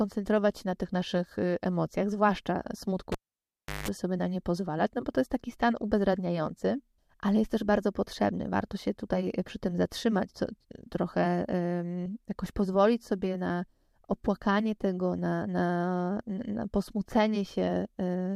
skoncentrować się na tych naszych y, emocjach, zwłaszcza smutku by sobie na nie pozwalać, no bo to jest taki stan ubezradniający ale jest też bardzo potrzebny. Warto się tutaj e, przy tym zatrzymać, co, trochę um, jakoś pozwolić sobie na opłakanie tego, na, na, na posmucenie się, e,